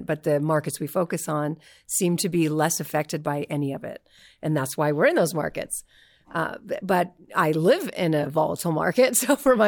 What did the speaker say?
But the markets we focus on seem to be less affected by any of it, and that's why we're in those markets. Uh, but I live in a volatile market, so for my